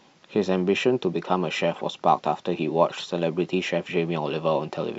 his ambition to become a chef was sparked after he watched celebrity chef Jamie Oliver on television